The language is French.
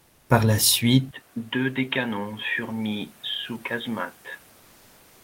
Par la suite, deux des canons furent mis sous casemate.